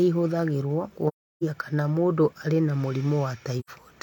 ihũthagĩrũo kuonania kana mũndũ arĩ na mũrimũ wa typhoid.